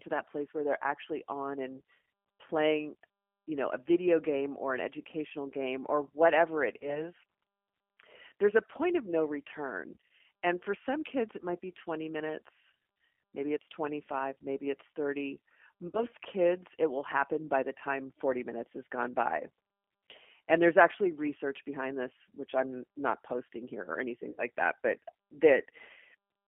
to that place where they're actually on and playing, you know, a video game or an educational game or whatever it is, there's a point of no return. And for some kids, it might be 20 minutes, maybe it's 25, maybe it's 30. Most kids, it will happen by the time 40 minutes has gone by. And there's actually research behind this, which I'm not posting here or anything like that, but that